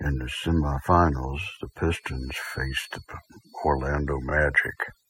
In the semifinals, the Pistons faced the Orlando Magic.